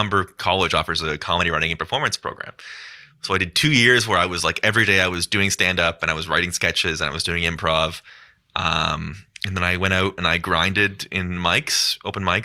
Humber College offers a comedy writing and performance program. So I did two years where I was like every day I was doing stand up and I was writing sketches and I was doing improv. Um, and then I went out and I grinded in mics, open mics,